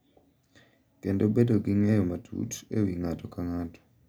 Kendo bedo gi ng’eyo matut e wi ng’ato ka ng’ato.